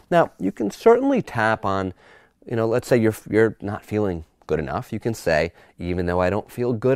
Now, you can certainly tap on, you know, let's say you're, you're not feeling good enough. You can say, even though I don't feel good